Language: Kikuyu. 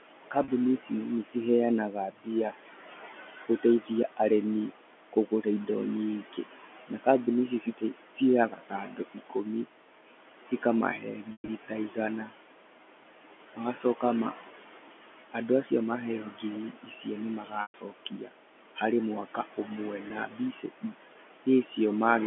Kambuni ici nini ciheyanaga mbia gũteithia arĩmi kũgũra indo nyingĩ, na kambuni ici cioyaga andũ ta ikũmi cikamahe ngiri ta igana, magacoka andũ acio maheyo ngiri icio nĩ magacokia harĩ mwaka ũmwe, na mbia icio